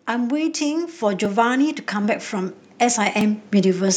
I'm waiting for Jovanni to come back from S I M University